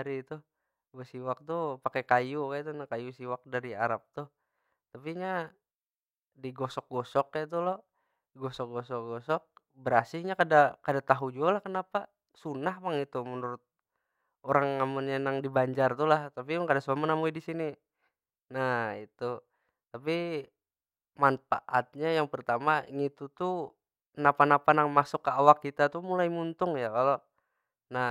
bahari tuh. Besiwak tu pakai kayu kaytu nah. Kayu siwak dari arab tuh. Tapinya digosok- gosok kaytu lo. Digosik- gosok- gosok berasih nya kada- kada tahu jua lah kenapa? Sunnah pang itu menurut urang amunnya nang di banjar tu lah. Tapi ulun kada suah menamui di sini. Nah, itu. Tapi manpaatnya yang pertama ngitu- tuh napa- napa nang masuk ka awak kita tu mulai muntung ya kalo? Nah,